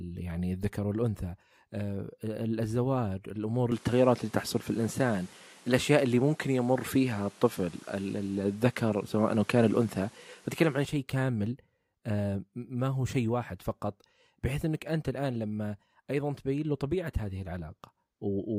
يعني الذكر والانثى آه، الزواج الامور التغييرات اللي تحصل في الانسان الاشياء اللي ممكن يمر فيها الطفل الذكر سواء كان الانثى بتكلم عن شيء كامل آه، ما هو شيء واحد فقط بحيث انك انت الان لما ايضا تبين له طبيعه هذه العلاقه